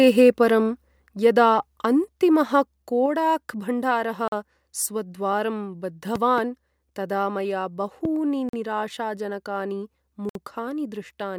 परं यदा अन्तिमः कोडाक्भण्डारः स्वद्वारं बद्धवान् तदा मया बहूनि निराशाजनकानि मुखानि दृष्टानि।